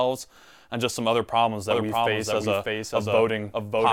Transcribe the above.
and just some other problems that we face as a, a voting